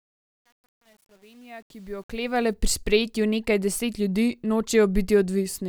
držav, kakršna je Slovenija, ki bi oklevale pri sprejetju nekaj deset ljudi, nočejo biti odvisni.